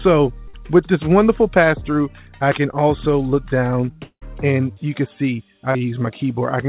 with this wonderful pass through, I can also look down and you can see I use my keyboard. I can